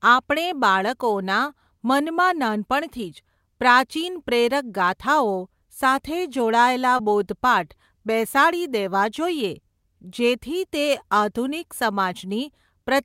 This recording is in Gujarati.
આપણે બાળકોના, મનમાં નાનપણથીજ, પ્રાચીન પ્રેરક ગાથાઓ, સાથે જોડાયેલા બોધપાઠ, બેસાડી દેવા જોઈએ, જેથી તે આધુનિક સમાજની,